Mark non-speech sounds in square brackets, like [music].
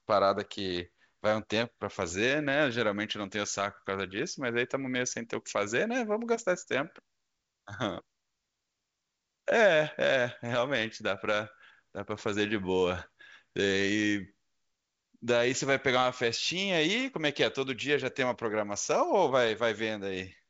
parada que vai um tempo pra fazer, né? Geralmente eu não tenho saco por causa disso, mas aí estamos meio sem ter o que fazer, né? Vamos gastar esse tempo. [laughs] É, é, realmente dá pra, dá pra fazer de boa. E Daí você vai pegar uma festinha aí, como é que é? Todo dia já tem uma programação ou vai vai vendo aí?